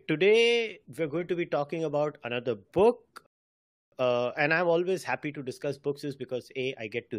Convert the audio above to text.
today we're going to be talking about another book, uh, and I'm always happy to discuss books is because a I get to